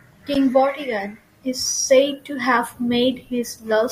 King Vortigern is said to have made his last